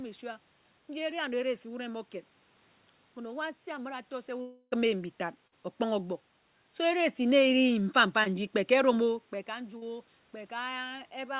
eshua. nji areh ano eresi wud emo ked ken ebu ase amira ator se wud ken eyim mbi tad ókponghe okpó se eresi na eri yim mfa-mfa nji ka erom o kpe ka nju o kpo ka ebae